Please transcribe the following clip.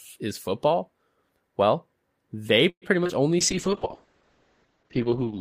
is football, well, they pretty much only see football. People who